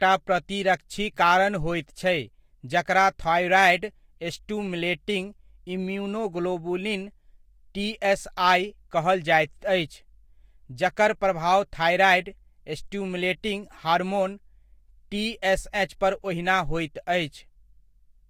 प्रतिरक्षीक कारण होइत छै जकरा थाइरॉइड स्टिम्युलेटिङ्ग इम्यूनोग्लोबुलिन, टीएसआइ कहल जाइत अछि, जकर प्रभाव थाइरॉइड स्टिम्युलेटिङ्ग हार्मोन, टीएसएच पर ओहिना होइत अछि।